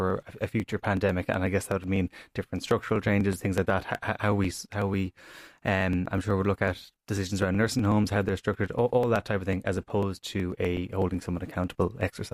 for a future pandemic. And I guess that would mean different structural changes, things like that, how we, how we, um, I'm sure we look at decisions around nursing homes, how they're structured, all, all, that type of thing, as opposed to a holding someone accountable exercise.